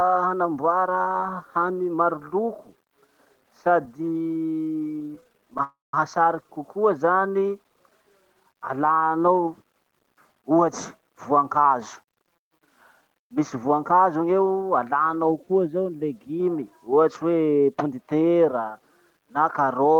hanamboara hany maroloko sady mahasariky kokoa zany, alanao ohatsy voankazo. Misy voankazo gn'eo, alanao koa zao ny legume, ohatsy hoe pondetera na karoty.